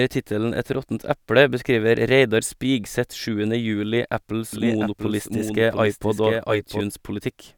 tittelen «Et råttent eple» beskriver Reidar Spigseth 7. juli Apples monopolistiske iPod- og iTunes-politikk.